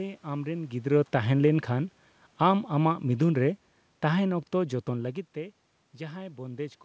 ᱟᱢ ᱨᱮᱱ ᱜᱤᱫᱽᱨᱟᱹ ᱛᱟᱦᱮᱸ ᱞᱮᱱᱠᱷᱟᱱ, ᱟᱢ ᱟᱢᱟᱜ ᱢᱤᱫᱩᱱ ᱨᱮ ᱛᱟᱦᱮᱸᱱ ᱚᱠᱛᱚ ᱡᱚᱛᱚᱱ ᱞᱟᱹᱜᱤᱫ ᱛᱮ ᱡᱟᱦᱟᱸᱭ ᱵᱚᱱᱫᱮᱡ